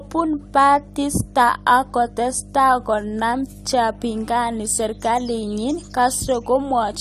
Kobun Batista ak kotestai konam chepingani sirkalit nenyi, Castro komweji